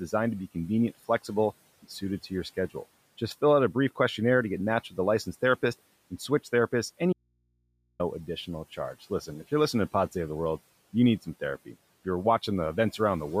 designed to be convenient, flexible, and suited to your schedule. Just fill out a brief questionnaire to get matched with a licensed therapist and switch therapists anytime no additional charge. Listen, if you're listening to Pod Save the World, you need some therapy. If you're watching the events around the